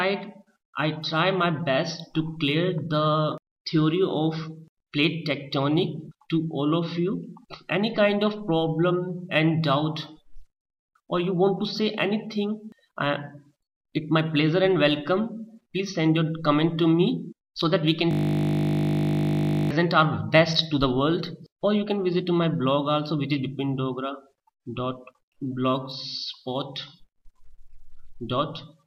side i try my best to clear the theory of plate tectonic to all of you any kind of problem and doubt or you want to say anything uh, it's my pleasure and welcome please send your comment to me so that we can present our best to the world or you can visit to my blog also which is bipindogra.blogspot.in